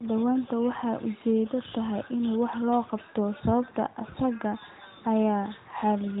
Daaweyntu waxay ujeedadeedu tahay in wax laga qabto sababta asaasiga ah ee xaaladda.